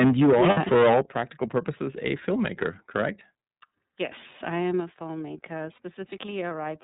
And you are, yeah. for all practical purposes, a filmmaker, correct? Yes, I am a filmmaker, specifically a writer